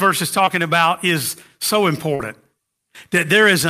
verse is talking about is so important that there is